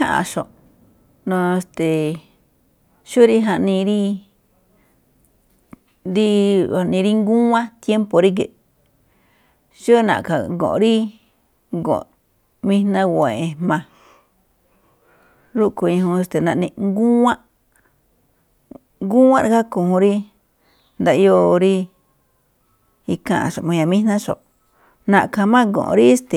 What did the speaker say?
ikháa̱nꞌxo̱ꞌ xó rí jaꞌnii rí dí ngúwán tiémpo̱ ríge̱ꞌ, xó rí na̱ꞌkha̱ go̱nꞌ rí́ go̱nꞌ ri mijna gu̱wa̱ꞌ, rúꞌkhue̱n ñajuun naꞌne ngúwánꞌ, ngúwán ikhaa rúꞌkhue̱n ñajuun rí ndaꞌyóo rí, ikháa̱nꞌxo̱ꞌ mu̱ña̱wa̱n míjnáxo̱ꞌ. Na̱ꞌkha̱ máꞌ go̱nꞌ rí estee,